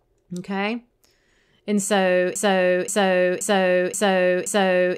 Okay? And so And